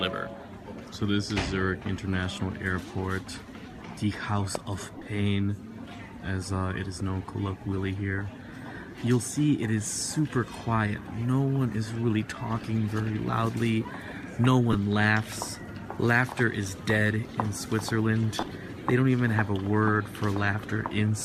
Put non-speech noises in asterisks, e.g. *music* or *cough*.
liver. So this is Zurich International Airport, the house of pain, as uh, it is known colloquially here you'll see it is super quiet. No one is really talking very loudly. No one laughs. Laughter is dead in Switzerland. They don't even have a word for laughter in *laughs*